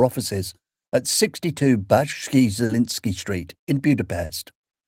offices at 62 bajcsy Zsilinszky Street in Budapest.